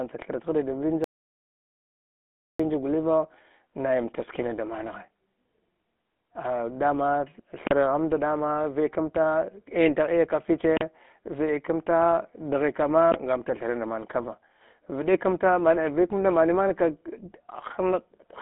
cha thara chagre dida vinjaghe vinja guri va nai mta skinada manghe a dama thragh mnda dama va’ ikamta iyan tigh iyaka fiche vaikamta ngamta thara nada man kava va’ikamta vaikamta mani manka tina